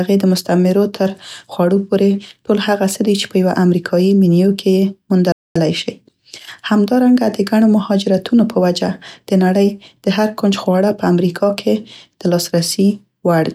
هغې د مستعمرو تر خوړو پورې، ټول هغه څه دي چې په یوه امریکايي مینیو کې یې موندلی شی. همدارنګه د ګڼو مهاجرتونه په وجه د نړۍ د هر کنج خواړه په امریکا کې د لاسرسي وړ